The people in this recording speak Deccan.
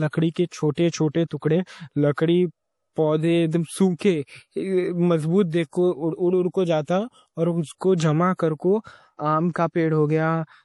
لکڑی کے چھوٹے چھوٹے ٹکڑے، لکڑی پودے سونکے مضبوط دیکھو، اڑکو جاتا اور اس کو جمع کر کو آم کا پیڑ ہو گیا،